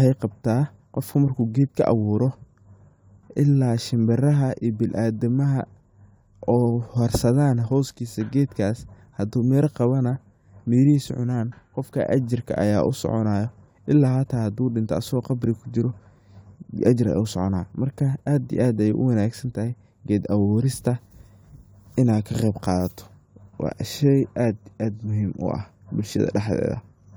waxey qabta qofka marku gedka aburo ila shimbiraha iyo biniadamaha harsadhan hoskisa gedkas , hadu miraa qawana, mirahisu cunan qofkas ajirka aya usoconaya ila hita hadu dhinto ,asago khabri kujiro ajir aya ogasoconaya marka aad iyo aad ayey u wanagsantahay ,ged aburista inaad ka qeyb qadato waa sheey aad iyo aad muhim u ah, bulshada daxdedha.